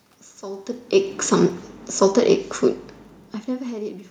salted egg salted egg food I've never had it